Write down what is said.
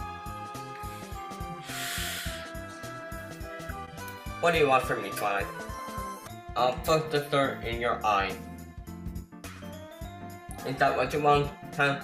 What do you want from me, Twilight? I'll put the dirt in your eye. Is that what you want, huh?